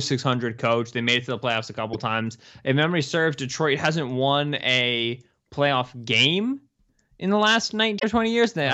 600 coach. They made it to the playoffs a couple of times. If memory serves, Detroit hasn't won a playoff game in the last 19 or 20 years. They, I